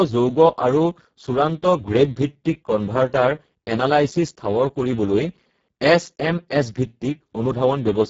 যৌগ আৰু চূড়ান্ত গ্ৰেডভিত্তিক কনভাৰ্টাৰ এনালাইছিছ ঠাৱৰ কৰিবলৈ এছএমএছ ভিত্তিক অনুধাৱন ব্যৱস্থা